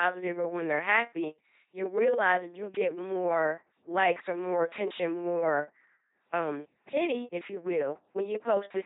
positive or when they're happy, you realize that you get more likes or more attention, more um pity, if you will, when you post this